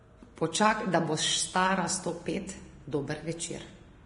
Počak, da boš stara sto pet, dober večer.